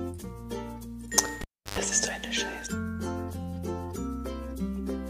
das ist eine Scheiße.